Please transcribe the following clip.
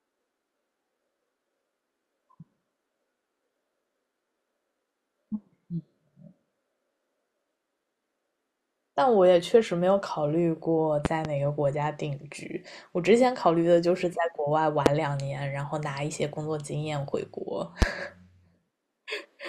但我也确实没有考虑过在哪个国家定居。我之前考虑的就是在国外玩两年，然后拿一些工作经验回国。